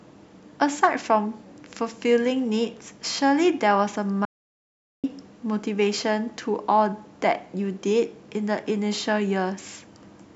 aside from fulfilling needs surely there was a monetary motivation to all that you did in the initial years